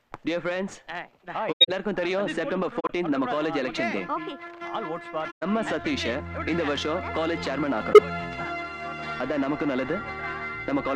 dear friends உங்க எல்லாருக்கும் தெரியும் செப்டம்பர் 14 நம்ம காலேஜ் எலெக்ஷன் டே நம்ம சதீஷ இந்த வருஷம் காலேஜ் சேர்மன் ஆக்குறோம் அதான் நமக்கு நல்லது நம்ம